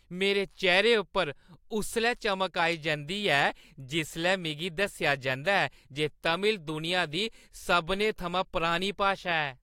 मेरे चेह्‌रे उप्पर उसलै इक चमक आई जंदी ऐ जिसलै मिगी दस्सेआ जंदा ऐ जे तमिल दुनिया दी सभनें थमां पुरानी भाशा ऐ।